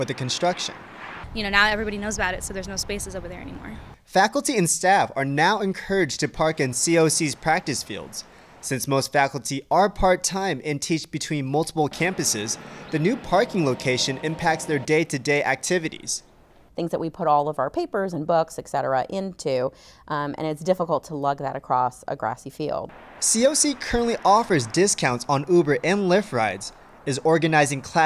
the construction. You know, now everybody knows about it, so there's no spaces over there anymore. Faculty and staff are now encouraged to park in COC's practice fields. Since most faculty are part-time and teach between multiple campuses, the new parking location impacts their day-to-day -day activities things that we put all of our papers and books, et cetera, into, um, and it's difficult to lug that across a grassy field. COC currently offers discounts on Uber and Lyft rides, is organizing class